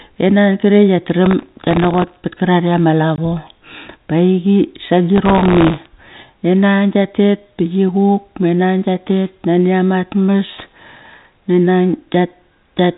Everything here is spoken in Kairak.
e nan qarekt yataram giat naqot pat karare ama lavo ba aiqi sagirong me. E nan gia tet baqi quk, e nan giatet nani amat mas enan